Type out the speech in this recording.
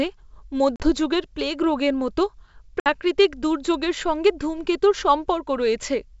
যে মধ্যযুগের প্লেগ রোগের মতো প্রাকৃতিক দুর্যোগের সঙ্গে ধূমকেতুর সম্পর্ক রয়েছে।